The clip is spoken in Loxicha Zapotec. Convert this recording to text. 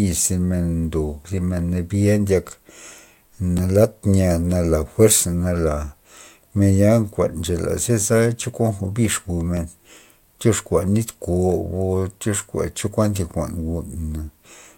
yiz thi men ndob thi men nadya ndyak, nalat nya nalat fuerzla nala menya nkuan jwa'n nchelaz cho kuan jwa'n bix jwu'men tyoxkua nit kob o tyoxkua chokuan zo thi kuan jwa'n jwu